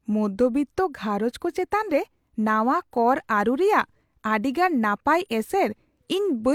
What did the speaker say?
ᱢᱚᱫᱫᱷᱚ ᱵᱤᱛᱛᱚ ᱜᱷᱟᱨᱚᱸᱡᱽ ᱠᱚ ᱪᱮᱛᱟᱱ ᱨᱮ ᱱᱟᱶᱟ ᱠᱚᱨ ᱟᱹᱨᱩ ᱨᱮᱭᱟᱜ ᱟᱹᱰᱤ ᱜᱟᱱ ᱱᱟᱯᱟᱭ ᱮᱥᱮᱨ ᱤᱧ ᱵᱟᱹᱧ